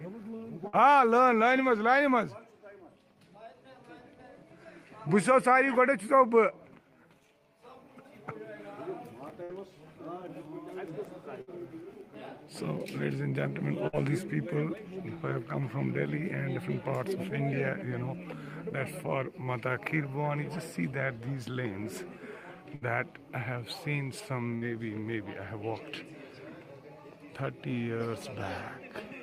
हाँ line line मज line मज बुसो सारी गोटे चुसो So, ladies and gentlemen, all these people who have come from Delhi and different parts of India, you know, that for Mata Kheer Bhawani, just see that these lanes that I have seen some, maybe, maybe I have walked 30 years back.